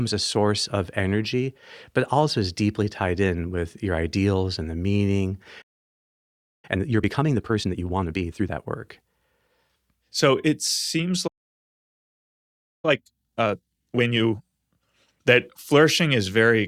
a source of energy, but also is deeply tied in with your ideals and the meaning, and you're becoming the person that you want to be through that work. So it seems like uh, when you, that flourishing is very